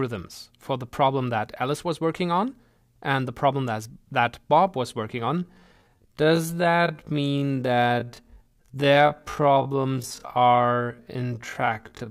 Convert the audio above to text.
algorithms for the problem that Alice was working on and the problem that, that Bob was working on, does that mean that their problems are intractable?